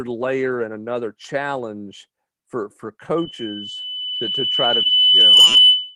layer and another challenge for, for coaches to, to try to, you know,